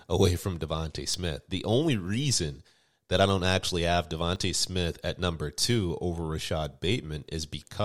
away from DeVonta Smith. The only reason that I don't actually have DeVonta Smith at number two over Rashod Bateman is because